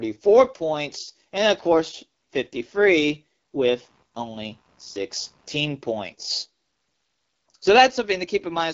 34 points, and of course 53 with only 16 points. So that's something to keep in mind,